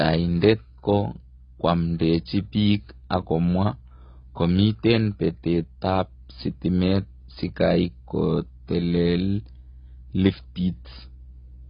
Amdaitet ko kwamdeji pik ak komwa ,"komiten petet ap stimet sikai kotelel liftit.,"